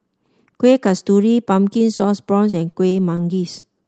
Kueh Kasturi Pumpkin Sauce Prawns and Kuih Manggis